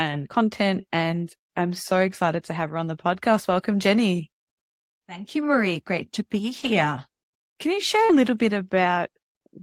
and content. And I'm so excited to have her on the podcast. Welcome, Jenny. Thank you, Marie. Great to be here. Can you share a little bit about